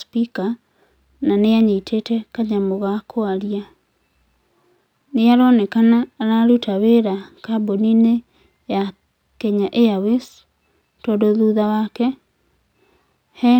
speaker na nĩ anyitĩte kanyamũ ga kwaria. Nĩ aronekana araruta wĩra kabuni-inĩ ya Kenya Airways tondũ thutha wake